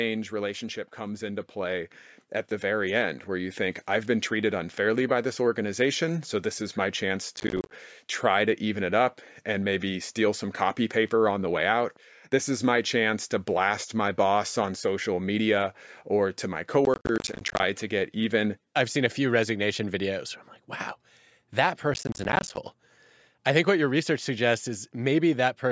relationship comes into play at the very end where you think i've been treated unfairly by this organization so this is my chance to try to even it up and maybe steal some copy paper on the way out this is my chance to blast my boss on social media or to my coworkers and try to get even i've seen a few resignation videos where i'm like wow that person's an asshole i think what your research suggests is maybe that